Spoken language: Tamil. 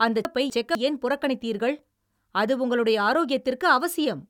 அந்த செக்-அப்பை ஏன் புறக்கணித்தீர்கள், அது உங்களுடைய ஆரோக்கியத்திற்கு அவசியம்!